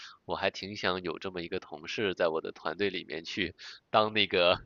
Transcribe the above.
我还挺想有这么一个同事在我的团队里面去当那个